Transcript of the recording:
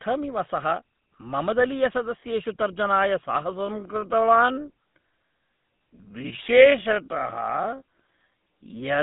कथमिव सः मम दलीयसदस्येषु तर्जनाय साहसं कृतवान् विशेषतः